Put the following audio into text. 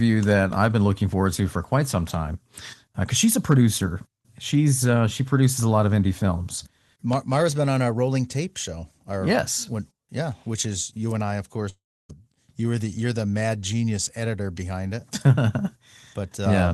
that I've been looking forward to for quite some time because uh, she's a producer. She's uh, she produces a lot of indie films. Mar- Mara's been on our Rolling Tape show. Our, yes, when, yeah, which is you and I, of course. you were the you're the mad genius editor behind it. But yeah, uh,